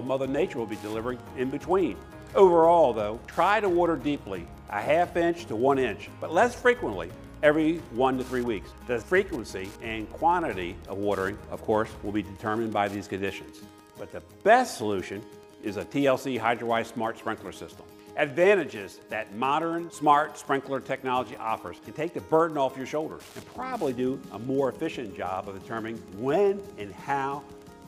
Mother Nature will be delivering in between. Overall though, try to water deeply, a half inch to one inch, but less frequently, every one to three weeks. The frequency and quantity of watering, of course, will be determined by these conditions. But the best solution is a TLC Hydrawise Smart Sprinkler System. Advantages that modern smart sprinkler technology offers can take the burden off your shoulders and probably do a more efficient job of determining when and how